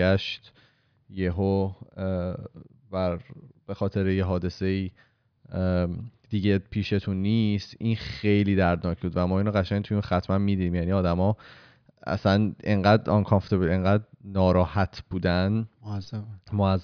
برگشت یهو بر به خاطر یه حادثه ای دیگه پیشتون نیست این خیلی دردناک بود و ما اینو قشنگ توی اون ختما میدیم یعنی آدما اصلا انقدر به انقدر ناراحت بودن معذب